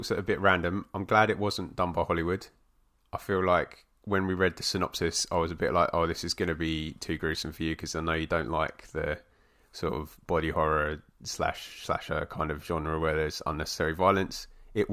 that are a bit random. I'm glad it wasn't done by Hollywood. I feel like when we read the synopsis, I was a bit like, oh, this is going to be too gruesome for you because I know you don't like the sort of body horror slash slasher kind of genre where there's unnecessary violence. It